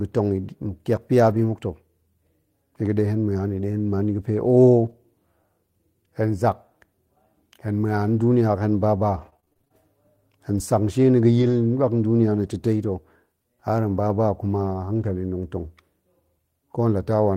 ga̱ tong i, kiak pia bi muk ta̱, ɗe ga̱ ɗe hen ma̱an i ɗe hen man i ga̱ pe o hen zak hen ma̱an nduniya hok hen ba-ba, hen sang shie na̱ ga̱yil ɓak nduniya na̱ ta̱tei ta̱ har hen ba-ba kuma hankali na̱ tong-tong, ko hen la ta wan